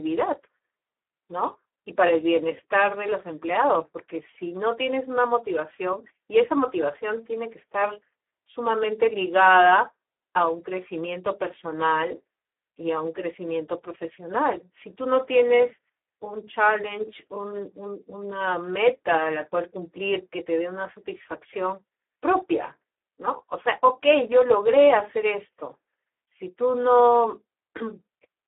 ¿no? Y para el bienestar de los empleados, porque si no tienes una motivación, y esa motivación tiene que estar sumamente ligada a un crecimiento personal y a un crecimiento profesional. Si tú no tienes un challenge, un- un- una meta a la cual cumplir que te dé una satisfacción propia, ¿no? O sea, ok, yo logré hacer esto. Si tú no